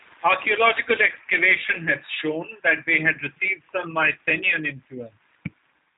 Archaeological excavation has shown that they had received some Mycenaean influence.